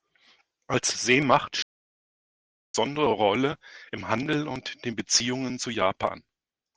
Als Seemacht besondere Rolle im Handel und den Beziehungen zu Japan.